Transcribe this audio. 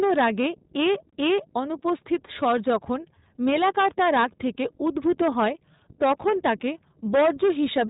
রাগে’ এ অনুপস্থিত স্বর যখন মেলাকার্তা রাগ থেকে উদ্ভূত হয় তখন তাকে ‘বর্জ্য’ হিসাবে